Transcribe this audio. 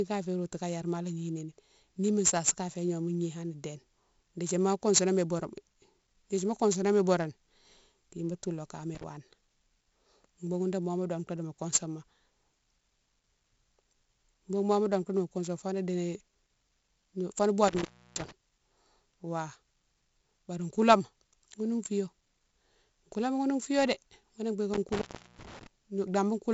kama fiyé rotou yerma kama ala gnini ni, ni mo sasi kama fé gnome gni hanni déne dékdi mo kousouno ma ibouroume, dékdi kousounoma ibouroune tibate tou loka mé wana boughoune doun momo dongtou dimo kousouma, boughoune momo dongtou dimo kousouma foni di nini, foni bode wa, bari koulama ghounou fiyo, koulama ghounou fiyo dé, ghounné bigué dambou koula